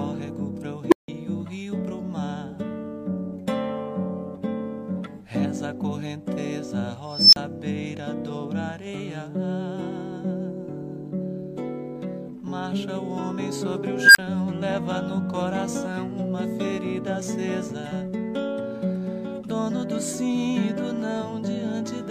córrego pro rio, rio pro mar. Reza a correnteza, roça beira, doura areia. Marcha o homem sobre o chão, leva no coração uma ferida acesa sim e do não diante